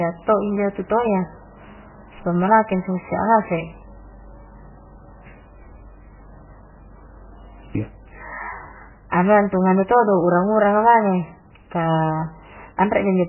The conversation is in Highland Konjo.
to injo tutoa ya, sipammanakeng, seha-seha ngase, anua ntu nganu todo urang-uranga mange, mingka anreja injo